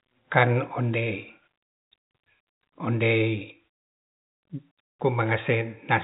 kan ondei-ondei ku mangase